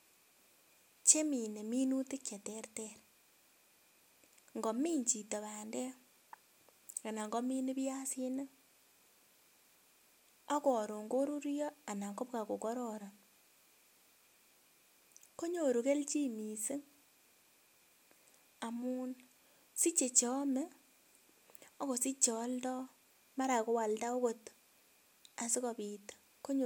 che mine minutik che terter, ngomin chito bandek anan komin piasinik ak karon koruryo anan kobwa ko kororon, konyoru kelchin mising amun siche che ame ak kosich che aldoi, mara koalda akot asikobit konyor